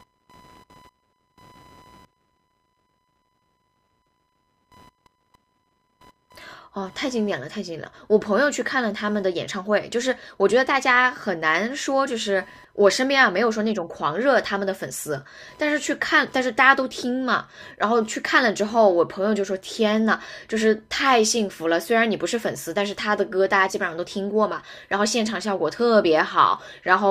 哦，太经典了，太经典了！我朋友去看了他们的演唱会，就是我觉得大家很难说，就是我身边啊没有说那种狂热他们的粉丝，但是去看，但是大家都听嘛，然后去看了之后，我朋友就说：天呐，就是太幸福了！虽然你不是粉丝，但是他的歌大家基本上都听过嘛，然后现场效果特别好，然后